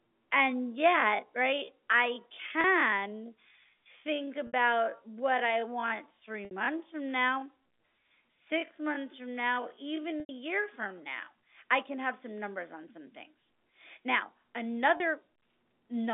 and yet, right, I can think about what I want three months from now, six months from now, even year from now. I can have some numbers on some things. Now, another